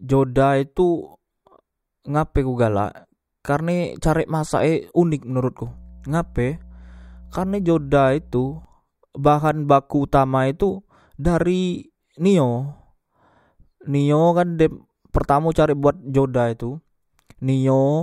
joda itu ngape ku galak karne carek masak e unik menurutku ngape karne joda e tu bahan baku utama e tu dari nio nio kan dem pertamok carek buat joda e tu nio